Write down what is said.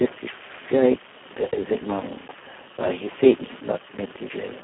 specify the exact amount but he said it's not material